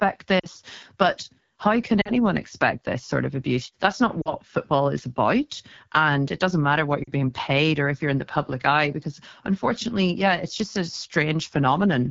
expect this. But how can anyone expect this sort of abuse? That's not what football is about. And it doesn't matter what being paid or if you're in the public eye, because unfortunately, yeah, it's just a strange phenomenon.